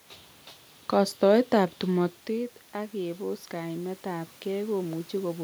Kostoet ab tumotes ak kebos kaimet ab gei komuch kobos